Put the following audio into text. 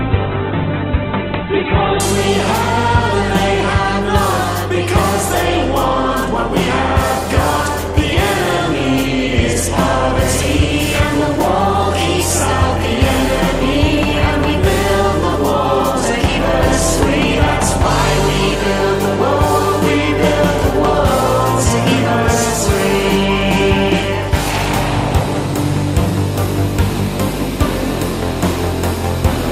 Because we have.